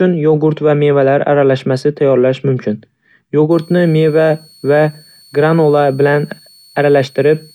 uchun, yogurt va mevalar aralashmasi tayyorlash mumkin. Yogurtni meva va granola bilan aralashtirib,